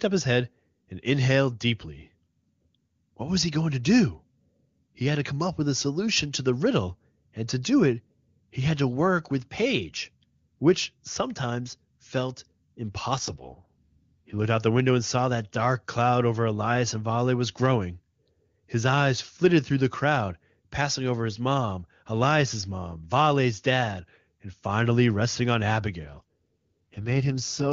up his head and inhaled deeply. What was he going to do? He had to come up with a solution to the riddle, and to do it, he had to work with Paige, which sometimes felt impossible. He looked out the window and saw that dark cloud over Elias and Vale was growing. His eyes flitted through the crowd, passing over his mom, Elias's mom, Vale's dad, and finally resting on Abigail. It made him so